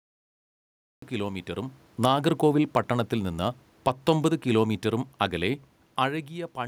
നിന്ന് കിലോമീറ്ററും, നാഗർകോവിൽ പട്ടണത്തിൽ നിന്ന് പത്തൊമ്പത് കിലോമീറ്ററും അകലെ, അഴകിയപാണ്ഡ്യപുരം